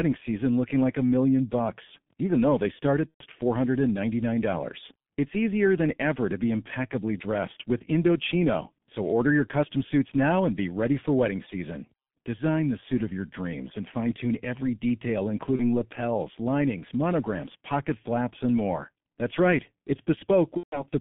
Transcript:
season looking like a million bucks, even though they start at $499. It's easier than ever to be impeccably dressed with Indochino. So order your custom suits now and be ready for wedding season. Design the suit of your dreams and fine tune every detail, including lapels, linings, monograms, pocket flaps, and more. That's right, it's bespoke the